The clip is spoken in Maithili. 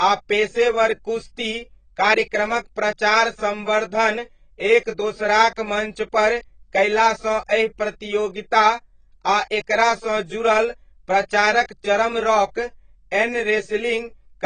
आ पेशेवर कुश्ती कार्यक्रमक प्रचार सम्वर्धन एक दोसराक मञ्चपर कयलासँ एहि प्रतियोगता आ एकरासँ जुड़ल प्रचारक चरम रॉक 'एन' रेसलिङ्ग